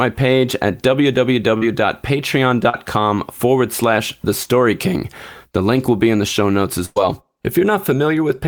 my page at www.patreon.com forward slash the Story King. The link will be in the show notes as well. If you're not familiar with